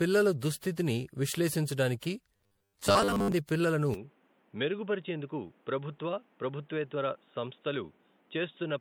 పిల్లల దుస్థితిని విశ్లేషించడానికి, చాలా మంది పిల్లలను మెరుగుపరిచేందుకు ప్రభుత్వ, ప్రభుత్వేతర సంస్థలు చేస్తున్న